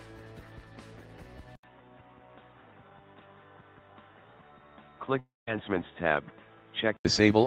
Click Enhancements tab, check Disable